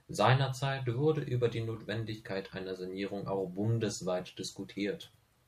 Seinerzeit wurde über die Notwendigkeit einer Sanierung auch bundesweit diskutiert.